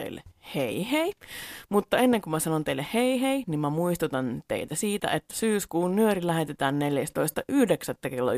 teille hei hei. Mutta ennen kuin mä sanon teille hei hei, niin mä muistutan teitä siitä, että syyskuun nyöri lähetetään 14.9. kello